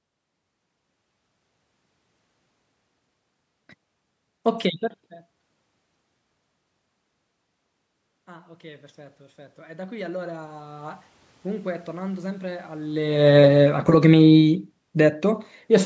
Ok, perfetto. Ah, ok, perfetto, perfetto. E da qui allora, comunque, tornando sempre alle- a quello che mi hai detto, io